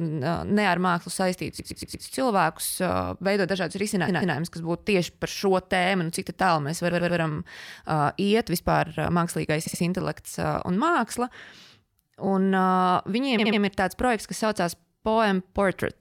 gan uh, ne ar mākslu saistītus cilvēkus, uh, veidot dažādus risinājumus, kas būtu tieši par šo tēmu, nu, cik tālu mēs varam uh, iet vispār uh, mākslīgais intelekts uh, un māksla. Un, uh, viņiem ir tāds projekts, kas saucās Poem Portraits,